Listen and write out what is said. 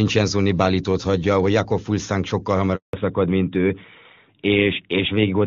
Vincenzo Nibálitot hagyja, hogy Jakob Fulszánk sokkal hamarabb leszakad, mint ő, és, és végig ott